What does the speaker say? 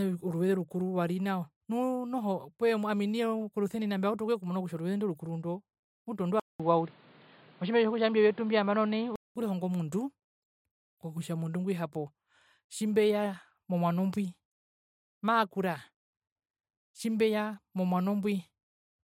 vikuru oruveze orukuru rwari nao nu noho korusenina mbauta okuyekumuna kutja oruveze ndo rukuru ndo mutu ondwari oruwa uri, motjimbe tjokutja imbi vyotu mbi nai uso kurihonga omundu nokutja omundu ngwi hapo tjimbeya omwano mbwi hapo maakura tjimbeya momwano mbwi